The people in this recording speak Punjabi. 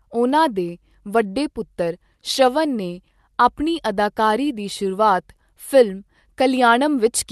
ਉਹਨਾਂ ਦੇ ਵੱਡੇ ਪੁੱਤਰ ਸ਼ਰਵਨ ਨੇ ਆਪਣੀ ਅਦਾਕਾਰੀ ਦੀ ਸ਼ੁਰੂਆਤ ਫਿਲਮ ਕਲਿਆਣਮ ਵਿੱਚ